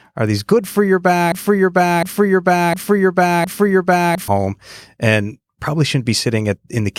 are these good for your back home and probably shouldn't be sitting at in the